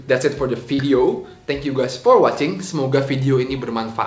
That's it for the video. Thank you guys for watching. Semoga video ini bermanfaat